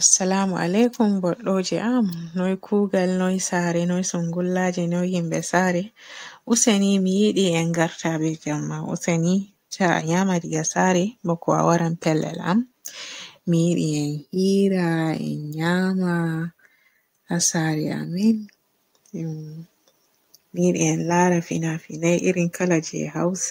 Assalamu alaikum bodɗoji am. Noy kuugal? Noy saare? Noy soogullaji, noy himɓe saare? Useni mi yiɗi en ngarta be jemma, useni ta a nyama diga saare bako a waara pellel am. Mi yiɗi en hira, en nyama, haa saare amin mi-mi yiɗi en laara fina finay iri kaala je Hausa